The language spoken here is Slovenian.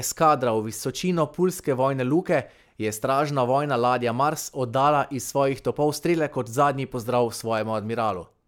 eskadra v visočino puljske vojne luke, je stražna vojna ladja Mars oddala iz svojih topov strele kot zadnji pozdrav svojemu admiralu.